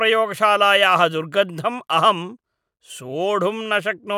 दुर्गन्धम् अहं सोढुं न शक्नोमि।